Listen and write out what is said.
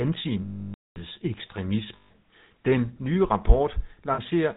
antimyndighedsekstremisme. Den nye rapport lancerer